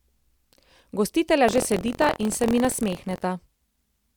Gostitelja že sedita in se mi nasmehneta.